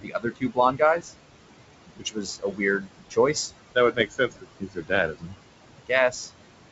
the other two blonde guys, which was a weird choice. That would make sense because he's their dad, isn't he? I guess.